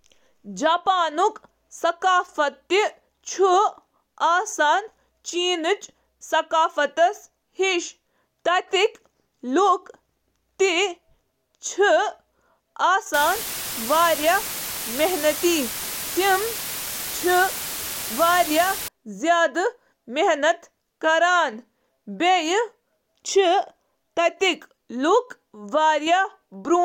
Japan چُھ اکھ conformist معاشرٕ یتہٕ ہم آہنگی، باہمی احترام تہٕ گروپ اتفاق رائے ہنٛز قدر چِھ یوان کرنہٕ۔ باقی اقدار ییتھ کیٛن زن اجتماعیت، محنت تہٕ تنازعہٕ سۭتۍ بچن چِھ دراصل سمأجی ہم آہنگی ہنٛز ضرورتک نتیجہٕ۔ جاپانی مذہبُک تہٕ چُھ